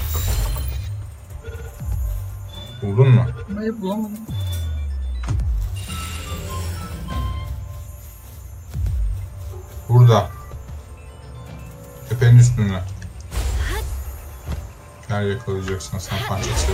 yakalayacaksın sen pançayı seviyorum.